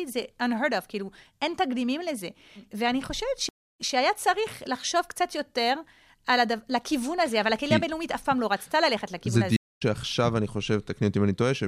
זה unheard of, כאילו, אין תקדימים לזה. ואני חושבת ש, שהיה צריך לחשוב קצת יותר, על הדו... לכיוון הזה, אבל הקהילה הבינלאומית אף פעם לא רצתה ללכת לכיוון זה הזה. זה שעכשיו, אני חושב, תקני אותי אם אני טועה,